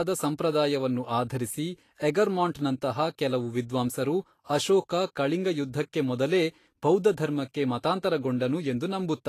ಸಂಪ್ರದಾಯವನ್ನು ಆಧರಿಸಿ, ಎಗರ್ಮಾಂಟ್ನಂತಹ ಕೆಲವು ವಿದ್ವಾಂಸರು ಅಶೋಕ ಕಳಿಂಗ ಯುದ್ಧಕ್ಕೆ ಮೊದಲೇ ಬೌದ್ಧಧರ್ಮಕ್ಕೆ ಮತಾಂತರಗೊಂಡನು ಎಂದು ನಂಬುತ್ತಾರೆ.